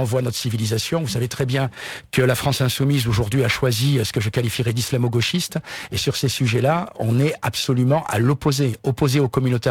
on voit notre civilisation. Vous savez très bien que la France insoumise aujourd'hui a choisi euh, ce que je qualifierais d'islamo-gauchiste. Et sur ces sujets-là, on est absolument à l'opposé. Opposé au communautarisme,